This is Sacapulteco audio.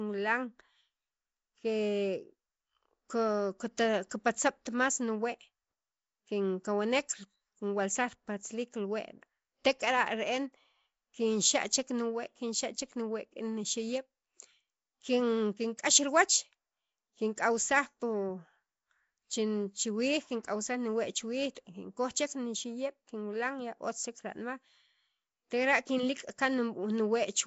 kinwilan ke koto kipatzab't mas niwee' kinkawnek kinwalsaj li patzlik niwee' tek'ara' re'en kinxa' chek niwee' kinxa' chek niwee' rik'in nixiyeb' kink'awsaj pi chi chuwiij kink'awsaj niwee' chu wiij te kinkoj chek nixiyeb' kinwilan otz chek ranmaj tek'ara' kinlik' kaan niwee' chu